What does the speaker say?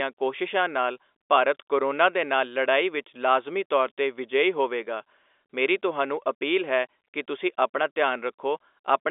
ਕੋਸ਼ਿਸ਼ਾਂ ਨਾਲ ਭਾਰਤ ਕੋਰੋਨਾ ਦੇ ਨਾਲ ਲੜਾਈ ਵਿੱਚ ਲਾਜ਼ਮੀ ਤੌਰ ਤੇ ਵਿਜੇਯੀ ਹੋਵੇਗਾ, ਮੇਰੀ ਤੁਹਾਨੂੰ ਅਪੀਲ ਹੈ ਕਿ ਤੁਸੀਂ ਆਪਣਾ ਧਿਆਨ ਰੱਖੋ, ਆਪਣੇ